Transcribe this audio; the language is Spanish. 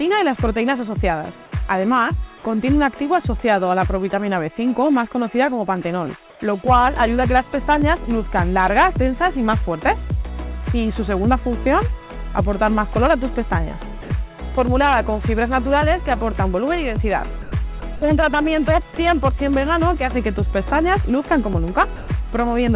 y las proteínas asociadas. Además, contiene un activo asociado a la provitamina B5, más conocida como pantenol, lo cual ayuda a que las pestañas luzcan largas, densas y más fuertes. Y su segunda función, aportar más color a tus pestañas. Formulada con fibras naturales que aportan volumen y densidad. Un tratamiento 100% vegano que hace que tus pestañas luzcan como nunca, promoviendo